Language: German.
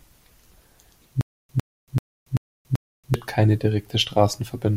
besteht keine direkte Straßenverbindung.